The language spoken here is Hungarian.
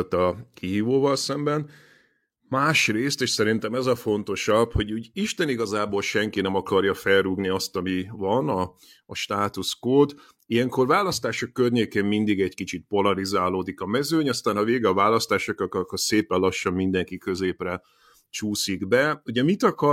a kihívóval szemben. Másrészt, és szerintem ez a fontosabb, hogy úgy Isten igazából senki nem akarja felrúgni azt, ami van, a, a státuszkód. Ilyenkor választások környékén mindig egy kicsit polarizálódik a mezőny, aztán a vége a választások, akkor, szépen lassan mindenki középre csúszik be. Ugye mit akarna